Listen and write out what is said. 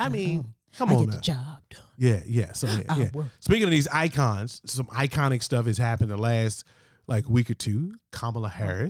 uh-huh. mean, come I on. I get now. the job done. Yeah, yeah. So yeah, yeah. Speaking of these icons, some iconic stuff has happened the last like week or two. Kamala Harris.